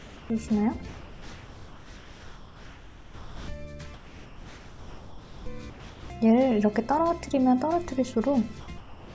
보이시나요? 얘를 예, 이렇게 떨어뜨리면 떨어뜨릴수록